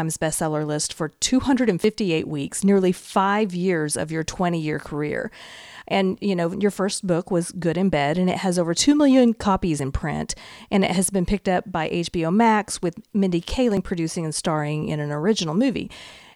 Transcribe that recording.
Times bestseller list for 258 weeks, nearly 5 years of your 20-year career. And you know, your first book was Good in Bed and it has over 2 million copies in print and it has been picked up by HBO Max with Mindy Kaling producing and starring in an original movie.